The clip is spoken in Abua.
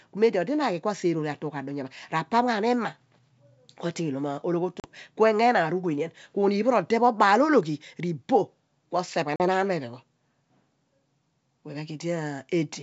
Mem di odi ma asene ologhi ku atuughe pho rapam ghan ni ima ku at igneelom ologhi otu ku engo eenaan rughuenian ku oonim pho r'ode pho o baal ologhi iboh ku oseph enaan pho ephen pho ku iphe ku idi adi.